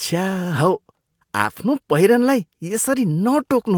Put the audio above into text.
छ्या हौ, आफ्नो पहिरनलाई यसरी नटोक्नुहोस्